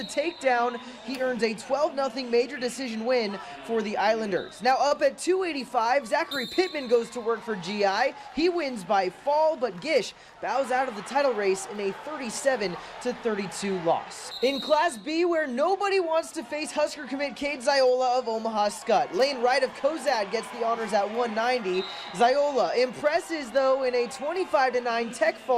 takedown. He earns a 12-0 major decision win for the Islanders. Now up at 285, Zachary Pittman goes to work for GI. He wins by fall, but Gish bows out of the title race in a 37-32 loss. In Class B, where nobody wants to face Husker commit Cade Ziola of Omaha Skutt. Lane Wright of Cozad gets the honors at 190. Ziola impresses though in a 25-9 tech fall.